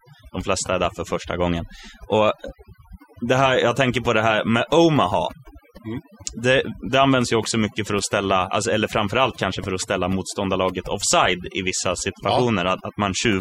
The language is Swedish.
de flesta är där för första gången. Och eh, det här, jag tänker på det här med Omaha. Mm. Det, det, används ju också mycket för att ställa, alltså, eller framförallt kanske för att ställa motståndarlaget offside i vissa situationer, ja. att, att, man